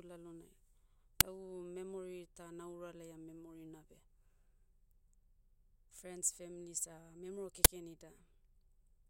lalonai, lagu memori ta naura laiam memori nabe, friends femlis memero keken ida,